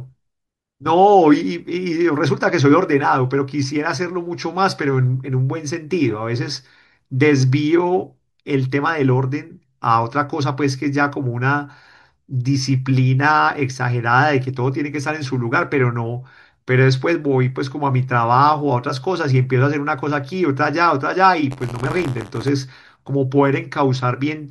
no, y, y- y resulta que soy ordenado, pero quisiera hacerlo mucho más, pero en, en un buen sentido. A veces desvío el tema del orden a otra cosa, pues que es ya como una disciplina exagerada de que todo tiene que estar en su lugar, pero no, pero después voy pues como a mi trabajo, a otras cosas y empiezo a hacer una cosa aquí, otra allá, otra allá y pues no me rinde. Entonces, como poder encauzar bien